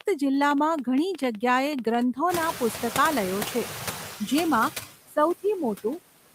જિલ્લામાં ઘણી જગ્યાએ ગ્રંથોના પુસ્તકાલયો છે, જેમાં સૌથી મોટું